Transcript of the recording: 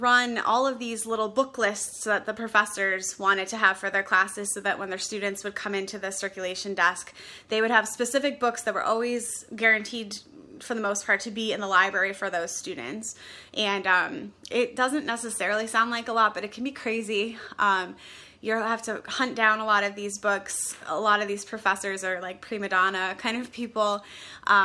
run all of these little book lists that the professors wanted to have for their classes so that when their students would come into the circulation desk, they would have specific books that were always guaranteed for the most part to be in the library for those students. And um, it doesn't necessarily sound like a lot, but it can be crazy. Um, you'll have to hunt down a lot of these books. A lot of these professors are like prima donna kind of people.